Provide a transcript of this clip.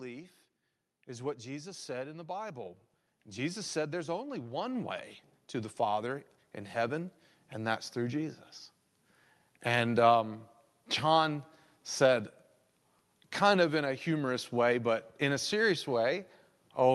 belief is what Jesus said in the Bible. Jesus said there's only one way to the Father in heaven, and that's through Jesus. And um, John said, kind of in a humorous way, but in a serious way, Oh,